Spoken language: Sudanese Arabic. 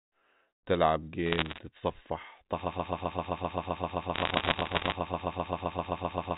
، تلعب قيم ، تتصفع ، تحضر